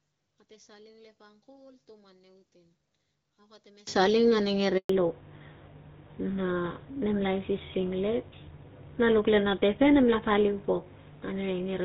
kate saling le pangkul tuman nei uten, au kate me saling ane ngerelo. Na nemla aisising le na luk le na tepe, nemla paliu pok ane